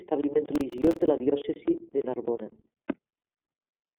establiment religiós de la diòcesi de Narbona.